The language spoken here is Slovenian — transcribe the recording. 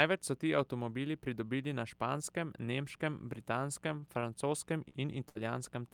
Največ so ti avtomobili pridobili na španskem, nemškem, britanskem, francoskem in italijanskem